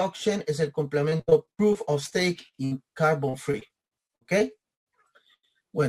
Blockchain es el complemento Proof of Stake in Carbon Free. ¿Ok? Bueno,